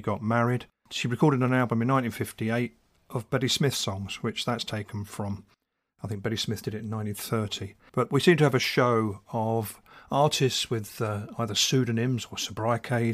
Got Married. She recorded an album in 1958 of Bessie Smith songs, which that's taken from. I think Bessie Smith did it in 1930. But we seem to have a show of artists with uh, either pseudonyms or sobriquets.